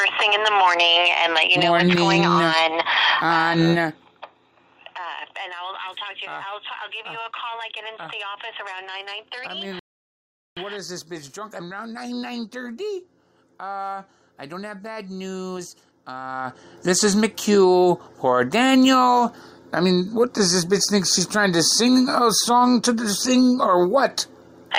first thing in the morning and let you know what's going on. On. Um, and I'll I'll talk to you. Uh, I'll, I'll give you uh, a call. I get into uh, the office around nine nine thirty. I mean, what is this bitch drunk? I'm around nine nine thirty. Uh, I don't have bad news. Uh, this is McHugh. Poor Daniel. I mean, what does this bitch think? She's trying to sing a song to the sing or what? And